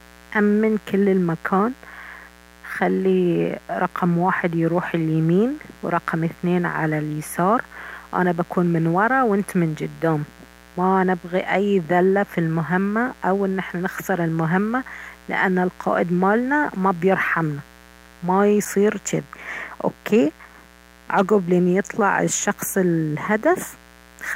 امن كل المكان خلي رقم واحد يروح اليمين ورقم اثنين على اليسار انا بكون من ورا وانت من قدام ما نبغي اي ذلة في المهمة او ان احنا نخسر المهمة لانه القائد مالنا ما بيرحمنا ما يصير جذي اوكي عقب لين يطلع الشخص الهدف